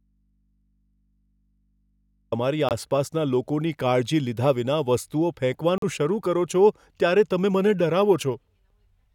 તમારી આસપાસના લોકોની કાળજી લીધા વિના વસ્તુઓ ફેંકવાનું શરૂ કરો છો ત્યારે તમે મને ડરાવો છો.